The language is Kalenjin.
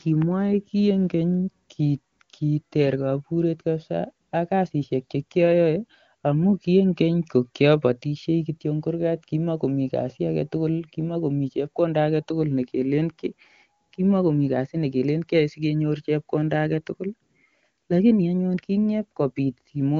Ingimwoe kii en keny ko kiter koburet kabza ak kasisyek che kioyoe amun ki en keny ko kioboisiei kityo en kurgat amun kimokomi kasi agetugul, kimokomi chebkondo agetugun nekilen, kimokomi kasi negeyoe sigenyor chebkondo agetugul lagini anyun king'et kobit